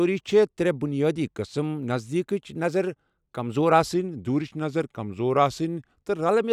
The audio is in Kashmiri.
چھِ ترٛےٚ بُنیٲدی قٕسم نزدیكِچہِ نظر كمزور آسٕنۍ ، دوٗرِچ نظر كمزور آسٕنۍ تہِ رلہٕ